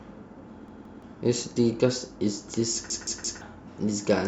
it's disgust it's disgust disgust